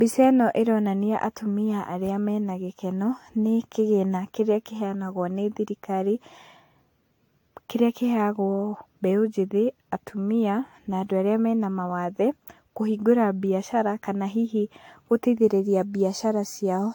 Mbica ĩno ĩronania atumia arĩa mena gĩkeno nĩ kĩgĩna kĩrĩa kĩheanagwo nĩ thirikari, kĩrĩa kĩheagwo mbeũ njĩthĩ, atumia na andũ arĩa mena mawathe, kũhingũra mbiacara kana hihi gũteithĩrĩrĩa mbiacara ciao